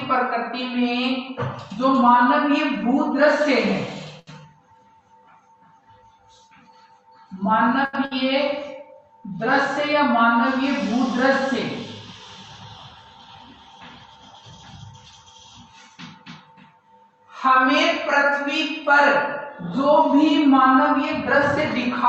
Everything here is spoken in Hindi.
प्रकृति में जो मानवीय भूदृश्य है ये दृश्य या मानवीय भूदृश्य हमें पृथ्वी पर जो भी मानवीय दृश्य दिखाई